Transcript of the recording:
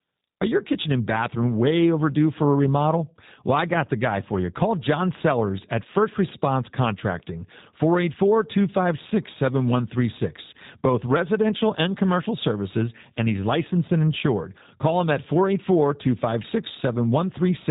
Are your kitchen and bathroom way overdue for a remodel? Well, I got the guy for you. Call John Sellers at First Response Contracting, 484 256 7136. Both residential and commercial services, and he's licensed and insured. Call him at 484 256 7136.